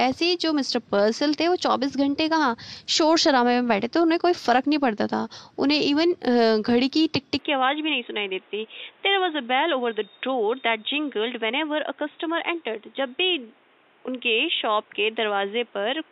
ऐसे ही जो mister Purcell थे वो चौबीस घंटे कहाँ शोर शराबे में बैठे थे उन्हें कोई फ़र्क नहीं पड़ता था उन्हें इवन घड़ी की टिक टिक की आवाज़ भी नहीं सुनाई देती देर was a bell over the door that jingled whenever a customer entered जब भी उनके शॉप के दरवाज़े पर